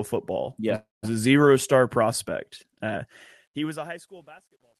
football. Yeah. was a zero star prospect. Uh, he was a high school basketball standout. There's